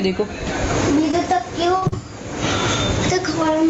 ગયું દીકુ